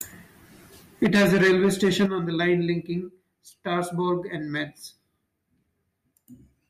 It has a railway station on the line linking Strasbourg and Metz.